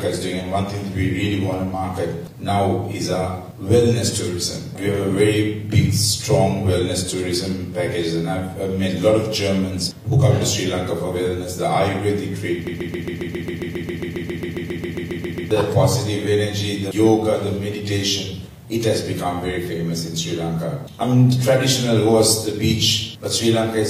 is doing and one thing we really want to market now is our wellness tourism. We have a very big, strong wellness tourism package and I've, I've met a lot of Germans who come to Sri Lanka for wellness, the Ayurvedic treatments, the positive energy, the yoga, the meditation it has become very famous in Sri Lanka. I mean, traditional was the beach, but Sri Lanka is